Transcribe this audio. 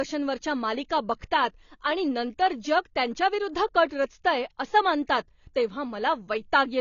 दूरदर्शनवरच्या मालिका बघतात आणि नंतर जग त्यांच्याविरुद्ध कट रचतंय असं मानतात तेव्हा मला वैताग